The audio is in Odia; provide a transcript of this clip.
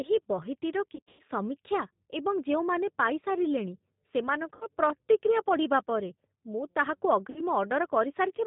ଏହି ବହିଟିର କିଛି ସମୀକ୍ଷା ଏବଂ ଯେଉଁମାନେ ପାଇସାରିଲେଣି ସେମାନଙ୍କର ପ୍ରତିକ୍ରିୟା ପଢ଼ିବା ପରେ, ମୁଁ ତାହାକୁ ଅଗ୍ରିମ ଅର୍ଡର କରିସାରିଥିବାରୁ